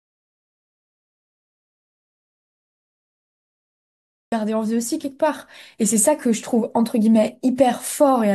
enfin, garder en vie aussi quelque part. Et c'est ça que je trouve, entre guillemets, hyper fort et à